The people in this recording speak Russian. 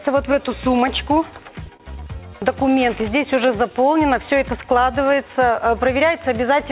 вот в эту сумочку документы. Здесь уже заполнено, все это складывается. Э, проверяются обязательно